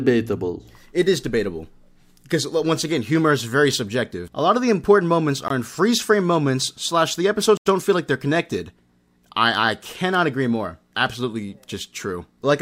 debatable. It is debatable. Because once again, humor is very subjective. A lot of the important moments are in freeze frame moments, slash, the episodes don't feel like they're connected. I, I cannot agree more. Absolutely just true. Like